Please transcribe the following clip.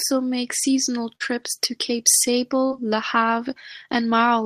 make seasonal trips to Cape Sable, LaHave, and